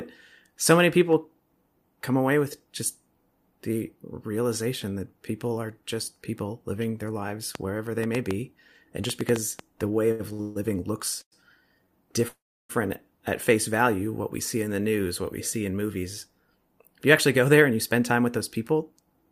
so many people come away with just the realization that people are just people living their lives wherever they may be, and just because the way of living looks different at face value, what we see in the news, what we see in movies, you actually go there and you spend time with those people.